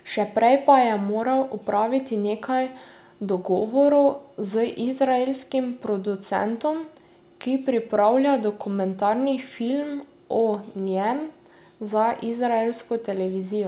Še prej pa je moral opraviti nekaj dogovorov z izraelskim producentom, ki pripravlja dokumentarni film o njem za izraelsko televizijo.